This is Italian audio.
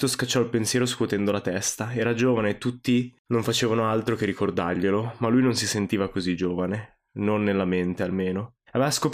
scacciò il pensiero scuotendo la testa. Era giovane e tutti non facevano altro che ricordarglielo, ma lui non si sentiva così giovane. Non nella mente, almeno. Aveva scoperto